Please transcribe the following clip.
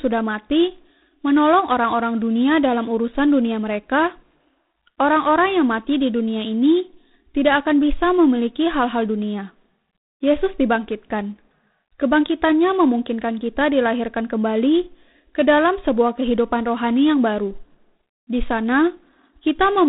sudah mati menolong orang-orang dunia dalam urusan dunia mereka? Orang-orang yang mati di dunia ini tidak akan bisa memiliki hal-hal dunia. Yesus dibangkitkan. Kebangkitannya memungkinkan kita dilahirkan kembali ke dalam sebuah kehidupan rohani yang baru. Di sana, kita